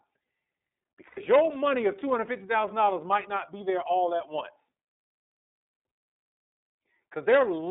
Because your money of $250,000 might not be there all at once. Because they're